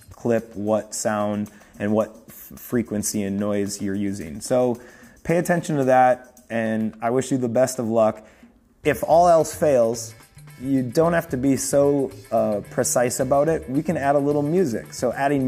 clip, what sound, and what frequency and noise you're using. So pay attention to that and I wish you the best of luck. If all else fails, you don't have to be so uh, precise about it. We can add a little music. So adding